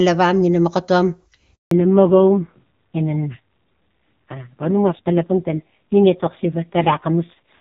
lavam ngina maxatom ngina makaum ngina nam a vo nu mas xalapang tana ngina etok siva tara axamus